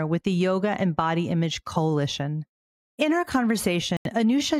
with the Yoga and Body Image Coalition. In our conversation, Anusha